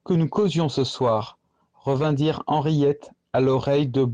que nous causions ce soir, revint dire Henriette à l'oreille de